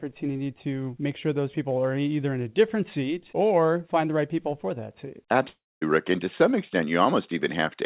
opportunity to make sure those people are either in a different seat or find the right people for that seat. Absolutely, Rick. And to some extent, you almost even have to